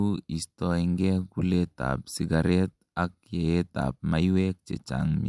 istoengei kulet ab sigaret ak yeet ab maiywek chechang